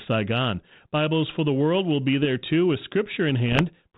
Saigon. Bibles for the World will be there too, with scripture in hand.